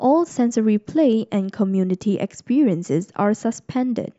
all sensory play and community experiences are suspended